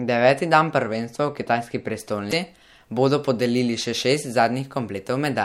Deveti dan prvenstva v kitajski prestolnici bodo podelili še šest zadnjih kompletov